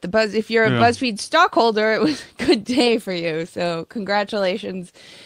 the Buzz if you're a yeah. BuzzFeed stockholder, it was a good day for you. So congratulations